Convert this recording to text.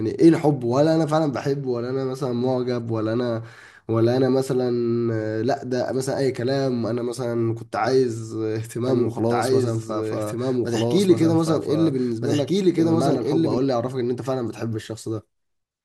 ايه الحب ولا انا فعلا بحب ولا انا مثلا معجب ولا انا ولا انا مثلا آه، لا ده مثلا اي كلام انا مثلا كنت عايز اهتمام وخلاص مثلا ف ف ما تحكي لي كده مثلا ايه اللي بالنسبه لك معنى الحب او إيه اللي يعرفك ان انت فعلا بتحب الشخص ده